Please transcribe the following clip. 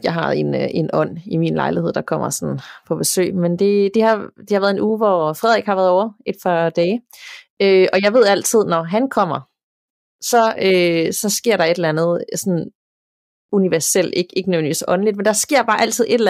jeg har en, øh, en ånd i min lejlighed, der kommer sådan på besøg, men det, det, har, det har været en uge, hvor Frederik har været over et par dage, øh, og jeg ved altid, når han kommer, så, øh, så sker der et eller andet sådan universelt, ikke, ikke nødvendigvis åndeligt, men der sker bare altid et eller